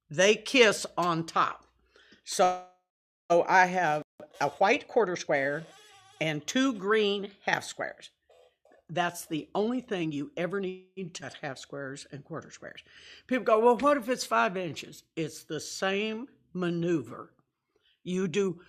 they kiss on top. So I have a white quarter square and two green half squares. That's the only thing you ever need to cut half squares and quarter squares. People go, well, what if it's five inches? It's the same maneuver. You do